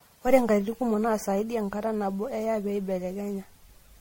Ore nkatitin kumok naa saidi enkata nabo eya pee eibelekenya.